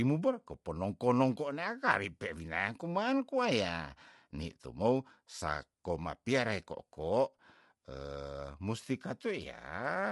muber kopo nongko- nongko nea karipe wineang kuman kwa yah ni tumou sako mapeare koko musti katu yaah